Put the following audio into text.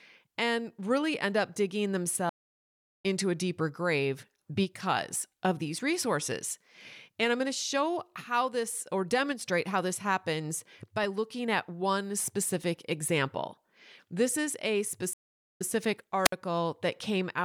and really end up digging themselves into a deeper grave because of these resources. And I'm going to show how this or demonstrate how this happens by looking at one specific example. This is a specific article that came